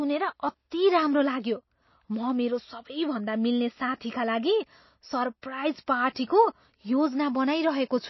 सुनेर अति राम्रो लाग्यो! म मेरो सबैभन्दा मिल्ने साथीका लागि सरप्राइज पार्टीको योजना बनाइरहेको